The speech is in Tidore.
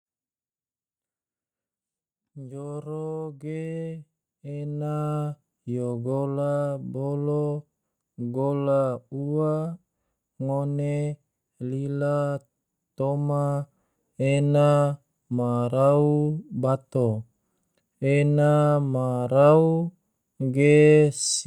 Joro ge ena yo gola bolo gola ua, ngone lila toma ena ma rau bato, ena ma rau ge si